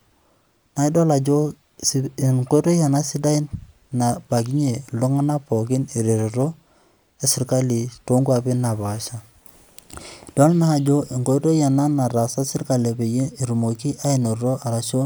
Naidol ajo enkoitoi ena sidai nabaikinye iltung'anak pookin eretoto e serikali toonkwapi naapaasha. Idol naa ajo enkoitoi ena nataasa serikali peyie etumoki ainoto arashu